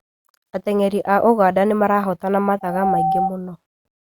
Ateng'eri a ũganda nĩmarahotana mathaga maingĩ mũno